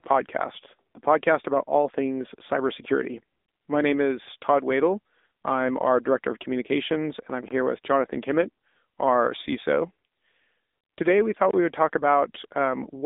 podcast, the podcast about all things cybersecurity. My name is Todd Wedel. I'm our Director of Communications, and I'm here with Jonathan Kimmitt, our CISO. Today, we thought we would talk about um, what